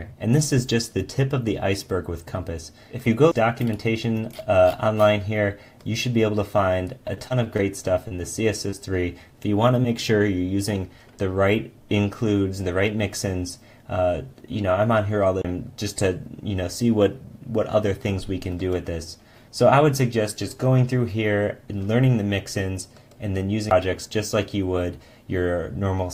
And this is just the tip of the iceberg with Compass. If you go documentation uh, online here, you should be able to find a ton of great stuff in the CSS3. If you want to make sure you're using the right includes, the right mixins, uh, you know, I'm on here all the time just to, you know, see what, what other things we can do with this. So I would suggest just going through here and learning the mixins and then using projects just like you would your normal